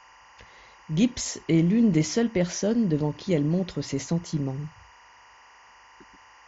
Gibbs est l'une des seules personnes devant qui elle montre ses sentiments.